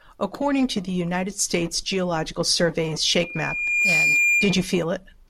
According to the United States Geological Survey's ShakeMap and Did You Feel It?